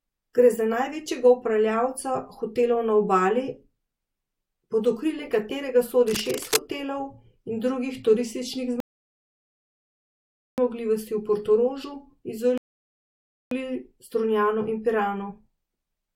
Gre za največjega upravljalca hotelov na Obali, pod okrilje katerega sodi šest hotelov in drugih turističnih zmogljivosti v Portorožu, Izoli, Strunjanu in Piranu.